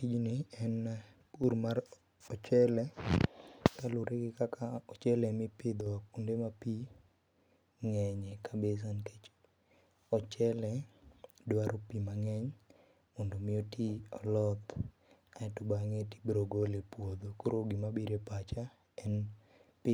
tij ni en pur mar ochele kaluore kaka ochele ema ipidho kuonde ma piny ng’enye e kabisa nikech ochele dwaro pii mangeny mondo mi oti oloth aeto bang’ tibiro gole e puodho. koro gima piro e pacha en